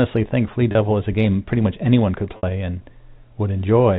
honestly think Flea Devil is a game pretty much anyone could play and would enjoy